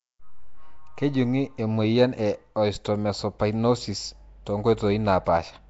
Kejungi emoyian e Osteomesopyknosis tonkoitoi napasha.